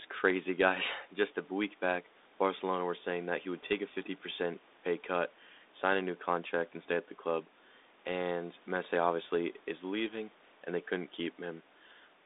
is crazy, guys. Just a week back, Barcelona were saying that he would take a 50% pay cut, sign a new contract, and stay at the club. And Messi obviously is leaving, and they couldn't keep him.